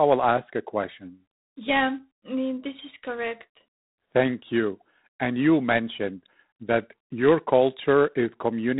will ask a question. Yeah, this is correct. Thank you. And you mentioned that your culture is community